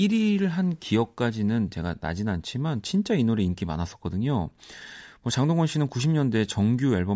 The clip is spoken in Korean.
1위를 한 기억까지는 제가 나진 않지만 진짜 이 노래 인기 많았었거든요. 뭐 장동건 씨는 90년대 정규 앨범만